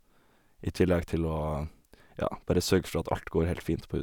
I tillegg til å, ja, bare sørge for at alt går helt fint på